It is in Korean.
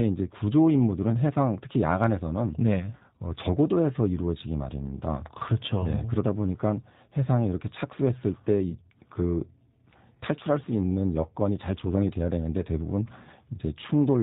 이제 구조 임무들은 해상 특히 야간에서는 네. 어, 저고도에서 이루어지기 마련입니다. 그렇죠. 예, 그러다 보니까 해상에 이렇게 착수했을 때 그 탈출할 수 있는 여건이 잘 조성이 돼야 되는데 대부분 이제 충돌